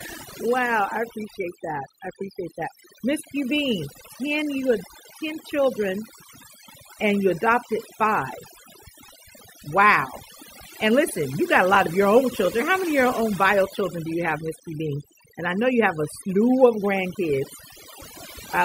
wow. I appreciate that. I appreciate that. Miss Q Bean, 10 you 10 children and you adopted five. Wow. And listen, you got a lot of your own children. How many of your own bio children do you have, Miss Q Bean? And I know you have a slew of grandkids. I